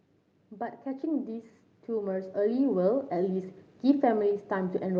but catching these tumours early will at least give families time to enrol